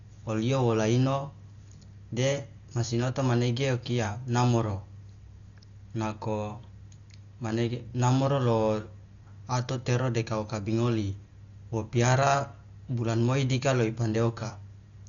olio wola ino de masinoto manege okia namoro nako manege namoro lo ato tero kai kabingoli wo piara bulan moi dika lo ipande oka